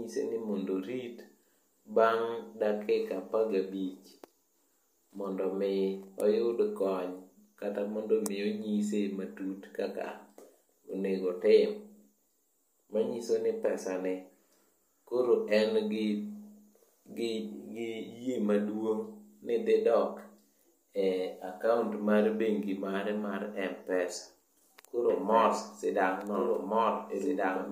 onyise ni mondorit bang' dakika apagabich. Mondo mi oyud kony kata mondomi onyise matut kaka onegotim. Manyisoni pesa ni koro en gi yie maduong' ni dhi dok e akaont mar bengi mare mar M-pesa. Koro omor sidang' nono. Ero uru